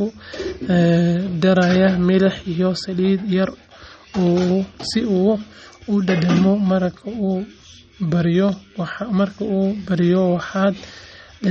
ku daraya milix iyo saliid yar si uu u dhadhamiyo marka uu baryo waxaad